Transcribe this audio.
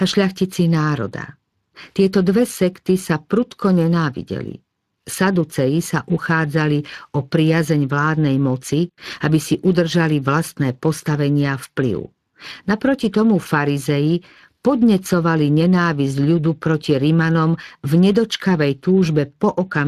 a šľachtici národa. Tieto dve sekty sa prudko nenávideli. Saduceji sa uchádzali o priazeň vládnej moci, aby si udržali vlastné postavenia vplyv. Naproti tomu farizeji podnecovali nenávisť ľudu proti Rimanom v nedočkavej túžbe po